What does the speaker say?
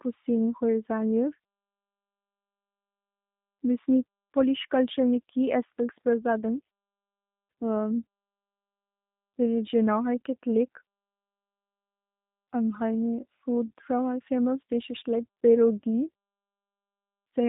पुसिन् हुइर् जय्निर्। निस्नि पोलिश् चुल्तुरे निकि अस्पेच्त्स् प्रजदन्। रेलिगिओनौ है कथ्लिक्। अम्हैने फूद् त्रौ है फमोउस्, दिस् इश्त् लिके पिएरोगि।